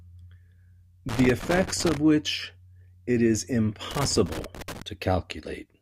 The effects of which it is impossible to calculate.